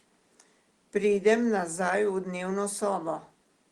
Pridem nazaj v dnevno sobo.